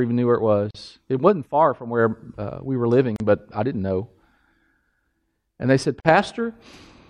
even knew where it was. It wasn't far from where uh, we were living, but I didn't know. And they said, Pastor,